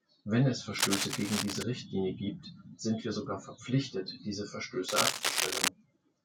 Wenn es Verstöße gegen diese Richtlinie gibt, sind wir sogar verpflichtet, diese Verstöße abzustellen.